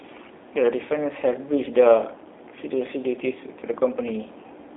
the defendants have breached their fiduciary duties to the company